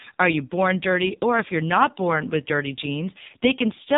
are you born dirty or if you're not born with dirty genes, they can still